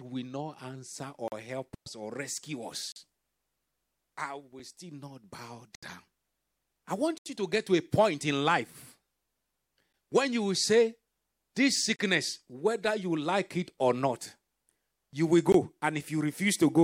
will not answer or help us or rescue us, I will still not bow down. I want you to get to a point in life when you will say, This sickness, whether you like it or not, you will go. And if you refuse to